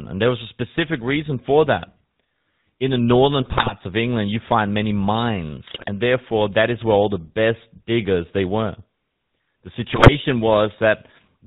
and there was a specific reason for that. In the northern parts of England, you find many mines, and therefore that is where all the best diggers they were. The situation was that